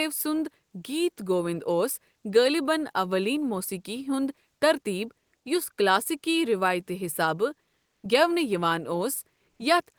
سُند گیت گووِند اوس غٲلبن اولین موسیقی ہند ترتیب یُس كلاسیكی ریوایتہٕ حِسابہٕ گیونہٕ یوان اوس یتھ